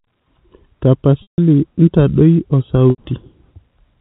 tapasali ntadoi osauti